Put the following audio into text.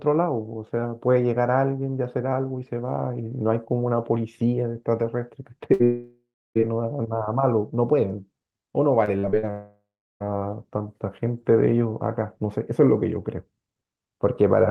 controlado. O sea, puede llegar alguien y hacer algo y se va. Y no hay como una policía extraterrestre que esté que no hagan nada malo. No pueden. O no vale la pena tanta, tanta gente de ellos acá. No sé, eso es lo que yo creo porque para